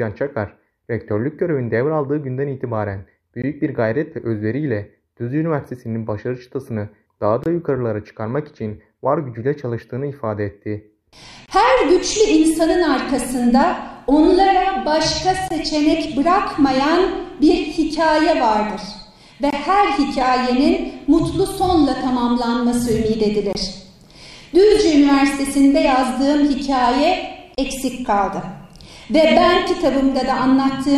Çakar, rektörlük görevini devraldığı günden itibaren büyük bir gayret ve özveriyle Düzce Üniversitesi'nin başarı çıtasını daha da yukarılara çıkarmak için var gücüyle çalıştığını ifade etti. Her güçlü insanın arkasında onlara başka seçenek bırakmayan bir hikaye vardır ve her hikayenin mutlu sonla tamamlanması ümit edilir. Düzce Üniversitesi'nde yazdığım hikaye eksik kaldı. Ve ben kitabımda da anlattığım